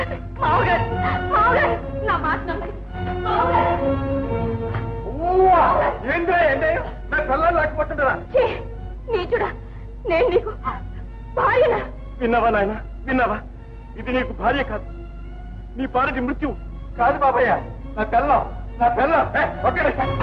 నీకు విన్నావా నాయన విన్నావా ఇది నీకు భార్య కాదు నీ భార్యకి మృత్యువు కాదు బాబయ్య నా పిల్లం నా పిల్లం